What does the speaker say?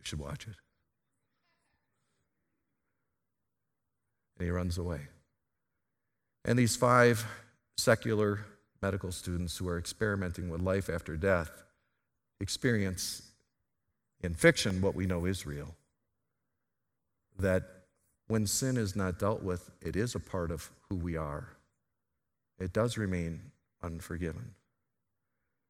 should watch it. and he runs away. And these five secular medical students who are experimenting with life after death experience in fiction what we know is real that when sin is not dealt with, it is a part of who we are. It does remain unforgiven.